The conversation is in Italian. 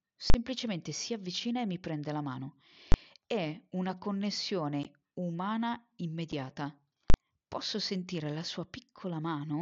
semplicemente si avvicina e mi prende la mano. È una connessione umana immediata. Posso sentire la sua piccola mano,